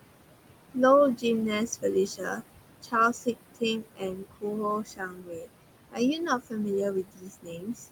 Low Jimenez Felicia Chau Sik Ting and Kouo Shang Wei are you not familiar with these names